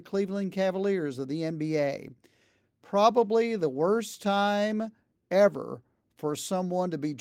Cleveland Cavaliers of the NBA. Probably the worst time ever for someone to be